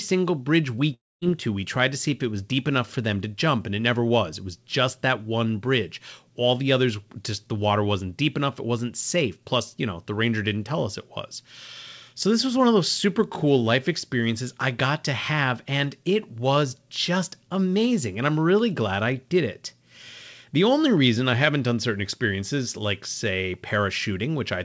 single bridge we came to, we tried to see if it was deep enough for them to jump, and it never was. It was just that one bridge. All the others, just the water wasn't deep enough, it wasn't safe. Plus, you know, the ranger didn't tell us it was. So, this was one of those super cool life experiences I got to have, and it was just amazing. And I'm really glad I did it. The only reason I haven't done certain experiences, like, say, parachuting, which I